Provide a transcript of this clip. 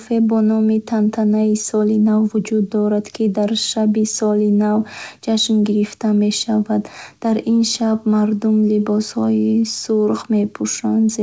бо номи тантанаи солина вуҷуд дорад, ки дар шаби Соли нав ҷашн гирифта мешавад. Дар ин шаб мардум либоси сурх мепӯшанд,